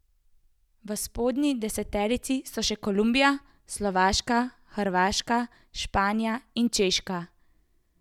V spodnji deseterici so še Kolumbija, Slovaška, Hrvaška, Španija in Češka.